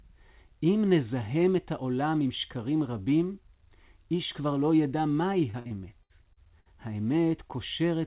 אם נזהם את העולם עם שקרים רבים, איש כבר לא ידע מהי האמת. האמת קושרת